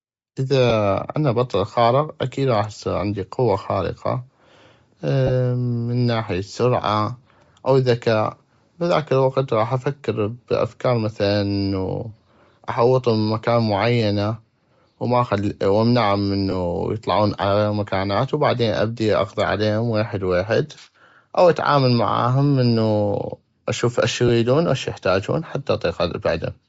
اذا انا بطل خارق اكيد غاح تصيغ عندي قوة خارقة من ناحية سرعة او ذكاء هذاك الوقت غاح افكر بافكار انو احوطو من مكان معينى وما اخلينو امنعم من انو يطلعون على غيغ مكانات وبعدين اقضي عليهم ويحد ويحد او اتعامل معاهم انو اش اغيدون اش يحتاجون حتى اطيق ابعدم.